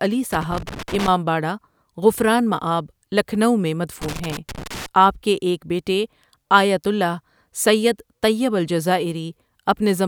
علی صاحب امامباڑہ غفران مآب، لکھنؤ میں مدفون ہیں آپ کے ایک بیٹے ایۃ اللہ سید طیب الجزائری اپنے